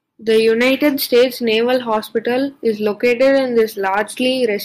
The United States Naval Hospital is located in this largely